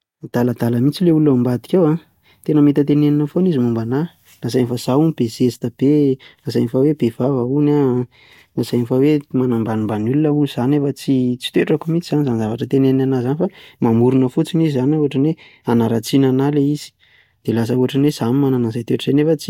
Adaladala mihintsy ilay olona ao ambadika ao an, tena mahita tenenina foana izy momba an'ahy, lazainy fa za hono be zesta be e, lazainy fa be vava hono aho, lazainy fa manambanimbany olona hono za nefa tsy tsy toetrako mihintsy izany zavatra teneniny amin''ahy izany fa mamorina fotsiny izy, izany hoe hanaratsiany an'ahy ilay izy dia lasa hoe izaho no manana an'izay toetra izay nefa tsy